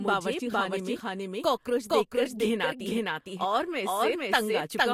مجھے باورچی خانے میں کاکروچ دیکھ کر گھن آتی ہے اور میں اس سے تنگ